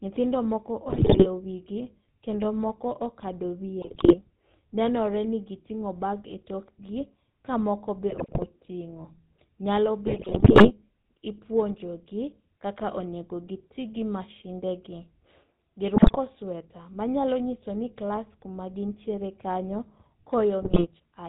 Nyithindo moko olielo wigi, kendo moko okado wiye gi. Nenore ni giting'o bag e tokgi, ka moko be okoting'o. Nyalo bedo ni ipuonjo gi kakonego giti gi mashinde gi. Girwako sweta, ma nyalo nyiso ni klas kuma gintiere kanyo koyo ng'ich